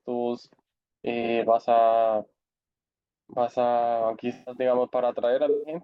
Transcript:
eh, vas a, vas a, quizás, digamos, para atraer a la gente,